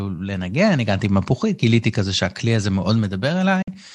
לנגן, ניגנתי במפוחית, גיליתי כזה שהכלי הזה מאוד מדבר אליי,